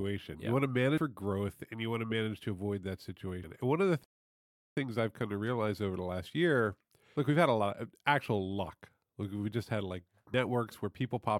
situation. Yeah. You want to manage for growth and you want to manage to avoid that situation. And one of the things I've come to realize over the last year, look, we've had a lot of actual luck. Look, we just had like networks where people popped